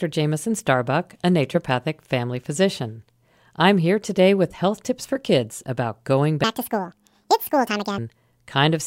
Jamison Starbuck, a naturopathic family physician. I'm here today with health tips for kids about going back to school. It's school time again, kind of